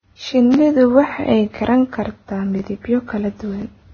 Shinnidu waxay garan kartaa midabyo kala duwan.